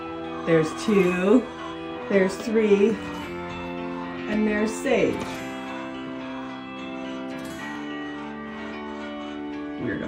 there's two, there's three, and there's sage.